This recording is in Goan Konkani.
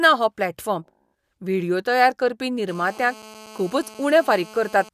हो प्लॅटफॉर्म. व्हिडियो तयार करपी निर्मात्यांक खूबच उणे फारीक करतात ते.